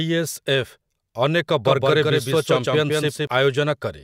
ISF. ଅନେକ ବର୍ଗରେ ବିଶ୍ୱ ଚମ୍ପିଅନ୍‌ସିପ୍ ଆୟୋଜନ କରେ ।